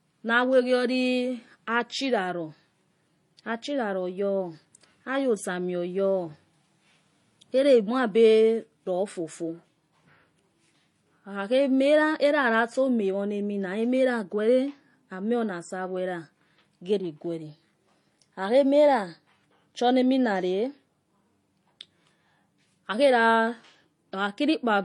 Nawagioli acuiroro. aaurarooyo. iyooamo oyo. ola muabero fofo. ikhakhe mala. loailatso mawonamina. elaguere. ama gona asaghu lageloguere. khakho mala chonaminara. akhela. okhakila nepa